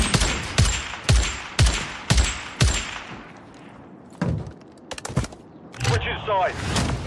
Switch inside.